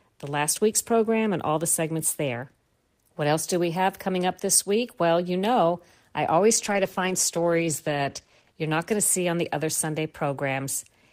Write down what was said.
the last week's program, and all the segments there. What else do we have coming up this week? Well, you know, I always try to find stories that you're not going to see on the other Sunday programs.